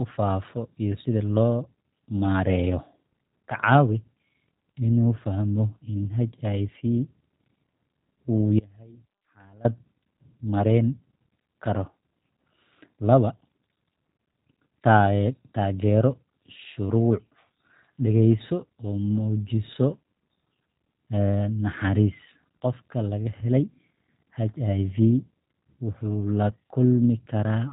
u faafayo, iyo sida loo maareeyo. Ka caawi in uu fahmo in HIV uu maareyn karo. 2. **Taageero Shucuur**: Dhageyso oo muujiso naxariis. Qofka laga helay HIV wuxuu la kulmi karaa